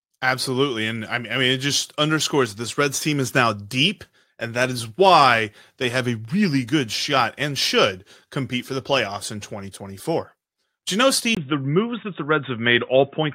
Absolutely. And I mean, I mean, it just underscores this Reds team is now deep, and that is why they have a really good shot and should compete for the playoffs in 2024. Do you know, Steve, the moves that the Reds have made all point